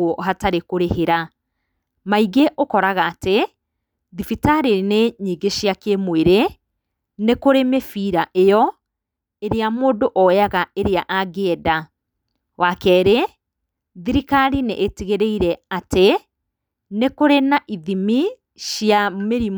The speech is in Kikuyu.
hatarĩ kũrĩhĩra, maingĩ ũkoraga atĩ, thibitarĩ-inĩ nyingĩ cia kĩmwĩrĩ, nĩkũrĩ mĩbira ĩyo ĩrĩa mũndũ oyaga ĩrĩa angĩenda. Wa kerĩ, thirikari nĩ ĩtigĩrĩire atĩ, nĩ kũrĩ na ithimi cia mĩrimũ